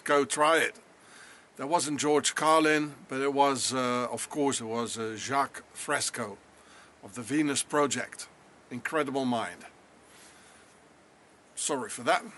go try it. That wasn't George Carlin, but it was, uh, of course, it was uh, Jacques Fresco of the Venus Project. Incredible mind. Sorry for that.